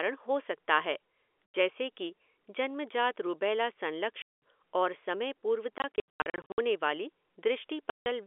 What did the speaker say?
हो सकता है, जैसे कि जन्मजात रूबेला संलक्षण और समय पूर्वता के कारण होनेवाली दृष्टिपटल